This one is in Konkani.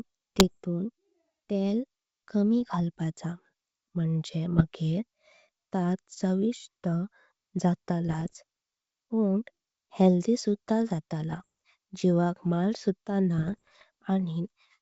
तेतुं त्याला कामी घालपाच म्हंजे। मगे ता चविसठ जाटलाच पण हेल्थी सुध्दा जातालां जीवाक। माल सुध्दा नां आणी